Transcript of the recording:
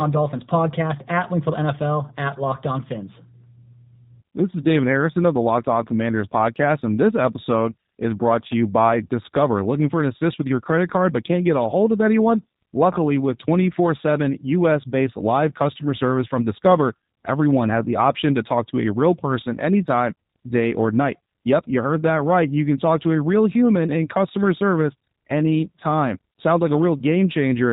On Dolphins podcast at Wingfield NFL at Locked On Fins. This is David Harrison of the Locked On Commanders podcast, and this episode is brought to you by Discover. Looking for an assist with your credit card but can't get a hold of anyone? Luckily, with 24 7 US based live customer service from Discover, everyone has the option to talk to a real person anytime, day or night. Yep, you heard that right. You can talk to a real human in customer service anytime. Sounds like a real game changer